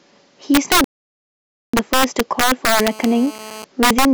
he's not the first to call for a reckoning within